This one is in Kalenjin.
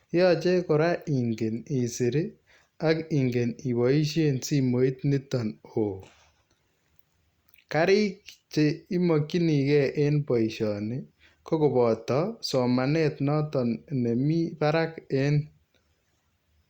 yoche koraa inge isir ak ingen iboisien simoiniton oo ,karik chemokyigee kokoboto somanet noton nemi barak en